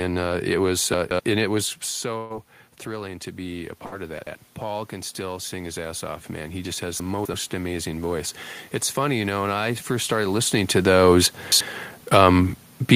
uh, it was uh, and it was so thrilling to be a part of that. Paul can still sing his ass off, man. He just has the most amazing voice. It's funny, you know. When I first started listening to those um,